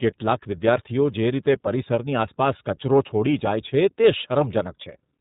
કેટલાક વિદ્યાર્થીઓ જે રીતે પરિસરની આસપાસ કચરો છોડી જાય છે, તે શરમજનક છે.